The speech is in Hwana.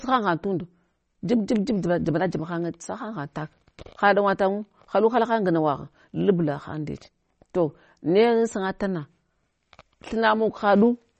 ghang, ghang tunda, jig, jig, jig jaman, jamana jama hange tsahan ghan tak, ha ɗangwa taningu, haluhala han gnawagha, lablahan ndeche, to ne sanga tana, thuna mog haɗu,